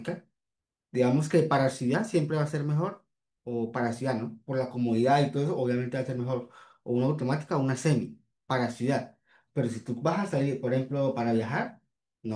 Digamos que para ciudad siempre va a ser mejor, o para ciudad, ¿no? Por la comodidad y todo eso, obviamente va a ser mejor. O una automática o una semi, para ciudad. Pero si tú vas a salir, por ejemplo, para viajar, no,